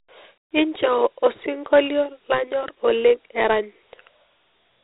injoo osinkpolio lanyorr oleng erany